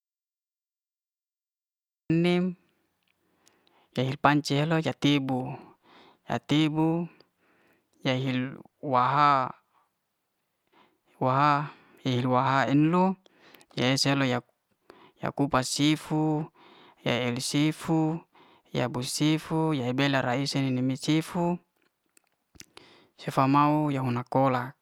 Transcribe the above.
anem ya pance hel'loy ya tebu ya tebu ya hel wa'ha wa'ha el'lu wa'ha enlu ya esa loy yak yak kupas sifu ya el'sifu ya bu sifu ya ra'bela ese ne me sifu sefa mau ya hona kolak.